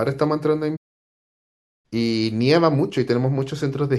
estamos entrando a Y nieva mucho y tenemos muchos centros de